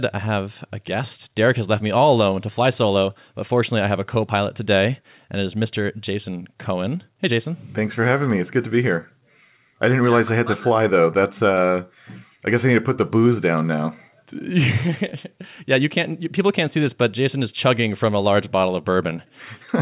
I have a guest. Derrick has left me all alone to fly solo, but fortunately, I have a co pilot today, and it is Mr. Jason Cohen. Hey, Jason. Thanks for having me. It's good to be here. I didn't realize I had to fly, though. That's, uh, I guess I need to put the booze down now. yeah, you can't. You, people can't see this, but Jason is chugging from a large bottle of bourbon